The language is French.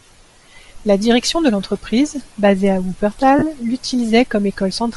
La direction de l'entreprise, basée à Wuppertal l'utilisait comme école centrale